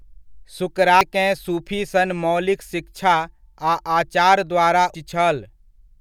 सुकरातकेँ सूफि सन मौलिक शिक्षा आ आचार द्वारा छल।